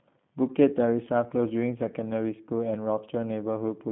Bukit Teresa Close Juying Secondary School and Rochor Neighborhood Police